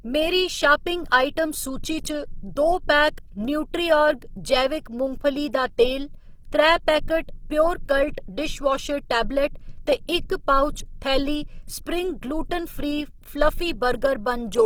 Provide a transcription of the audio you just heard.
मेरी shopping item सूची च दो पैक न्यूट्रिआर्ग जैविक मुंगफली दा तेल, त्रै पैकट प्योरकल्ट डिशवाशर टैबलेट ते इक पउच, थैली spring gluten free fluffy burger बन